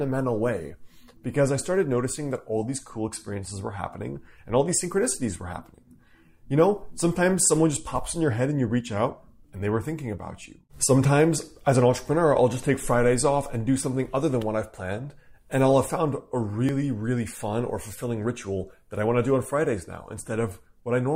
fundamental way because I started noticing that all these cool experiences were happening and all these synchronicities were happening. You know, sometimes someone just pops in your head and you reach out and they were thinking about you. Sometimes as an entrepreneur, I'll just take Fridays off and do something other than what I've planned. And I'll have found a really, really fun or fulfilling ritual that I want to do on Fridays now instead of what I